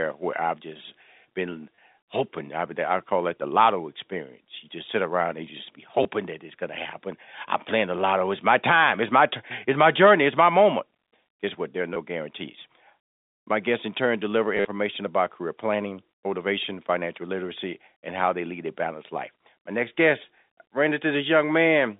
where I've just been hoping. I, I call that the lotto experience. You just sit around and you just be hoping that it's going to happen. I'm playing the lotto. It's my time. It's my it's my journey. It's my moment. Guess what? There are no guarantees. My guests, in turn, deliver information about career planning, motivation, financial literacy, and how they lead a balanced life. My next guest Randy, is a young man.